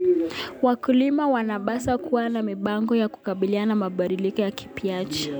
Wakulima wanapaswa kuwa na mipango ya kukabiliana na mabadiliko ya tabianchi.